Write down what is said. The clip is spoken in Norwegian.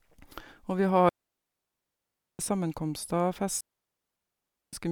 Og vi har sammenkomster, fester, ganske